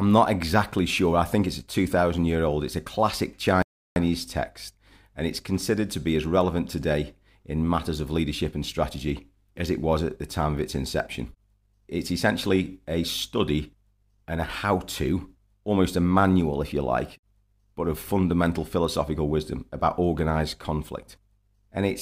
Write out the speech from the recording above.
I'm not exactly sure. I think it's a 2,000 year old. It's a classic Chinese text, and it's considered to be as relevant today in matters of leadership and strategy as it was at the time of its inception. It's essentially a study and a how to, almost a manual, if you like, but of fundamental philosophical wisdom about organized conflict. And it's